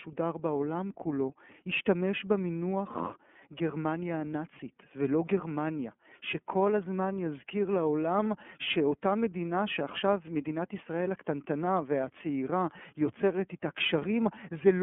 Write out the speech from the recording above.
שמשודר בעולם כולו, השתמש במינוח גרמניה הנאצית, ולא גרמניה, שכל הזמן יזכיר לעולם שאותה מדינה שעכשיו מדינת ישראל הקטנטנה והצעירה יוצרת איתה קשרים, זה לא